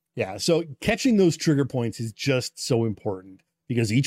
yeah, so catching those trigger points is just so important because each